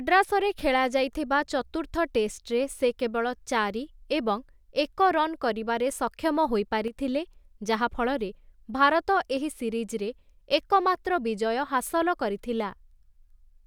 ମାଡ୍ରାସରେ ଖେଳାଯାଇଥିବା ଚତୁର୍ଥ ଟେଷ୍ଟରେ ସେ କେବଳ ଚାରି ଏବଂ ଏକ ରନ୍ କରିବାରେ ସକ୍ଷମ ହୋଇପାରିଥିଲେ, ଯାହାଫଳରେ ଭାରତ ଏହି ସିରିଜ୍‌ରେ ଏକମାତ୍ର ବିଜୟ ହାସଲ କରିଥିଲା ।